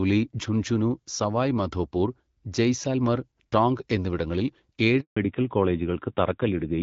ഝുൻഝുനു, സവായ് മധോപുർ, ജയ്സാൽമർ, ടോങ്ക് എന്നിവിടങ്ങളിൽ ഏഴ് മെഡിക്കൽ കോളേജുകൾക്ക് തറക്കല്ലിടുകയും